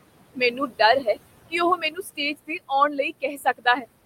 ਮੈਨੂੰ ਡਰ ਹੈ ਕੀ ਉਹ ਮੈਨੂੰ ਸਟੇਜ 'ਤੇ ਆਉਣ ਲਈ ਕਹਿ ਸਕਦਾ ਹੈ।